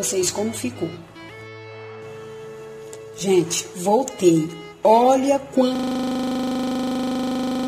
vocês como ficou. Gente, voltei. Olha quanto